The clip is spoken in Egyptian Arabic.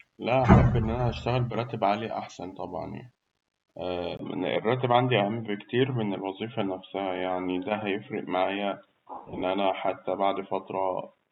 لا أحب إن أنا أشتغل براتب عالي أحسن طبعاً، الراتب عندي أهم بكتير من الوظيفة نفسها يعني، ده هيفرق معايا إن أنا حتى بعد فترة